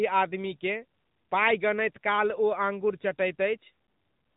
आदमीकेँ। पाई गनैत काल ओ आँगुर चटैत अछि।